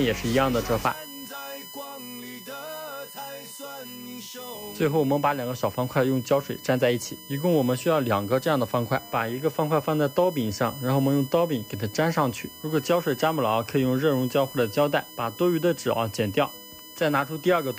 也是一样的折法。的才算最后，我们把两个小方块用胶水粘在一起。一共我们需要两个这样的方块，把一个方块放在刀柄上，然后我们用刀柄给它粘上去。如果胶水粘不牢，可以用热熔胶或者胶带，把多余的纸啊剪掉。再拿出第二个